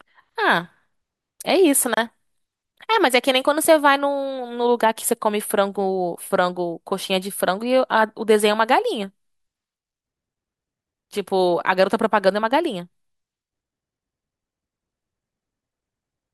Ah, é isso, né? É, mas é que nem quando você vai num, num lugar que você come frango, frango, coxinha de frango e a- o desenho é uma galinha. Tipo, a garota propaganda é uma galinha.